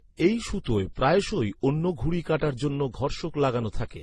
এই সুতোয় প্রায়শই অন্যের ঘুড়ি কাটার জন্য ঘর্ষক লাগানো থাকে।